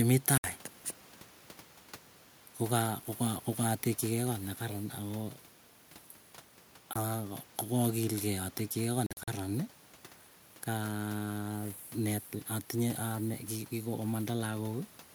chemii tai, koka kokaa kogakil kei ko nekaran kaa anet atinye kikomanda, lakok